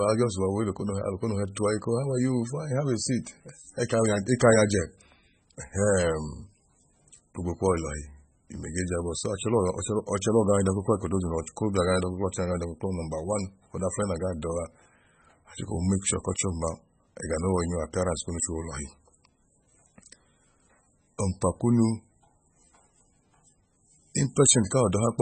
awoo just wa boobu eel'okonu hẹ awoo l'okonu hẹ tua ekoo how are you fine have a seat ekau ekaa y'ajẹ ẹhẹẹm oogbo ku wọi lọhi so achọ lọ ọch ọchọ lọọ ga yọi dọọk'ukọ eko doodu no oklobia ga yọi dọọk'uklọ ọnchọnyaa ga yọi dọọk'uklọ number one ọda fulẹyi na gaa dọọ a achiko make sure k'ọchọọma ẹga no yọi nyọ a appearance kunu chiko lọh. Ọmpa kunu impatient ka wọ ọdọha kpọ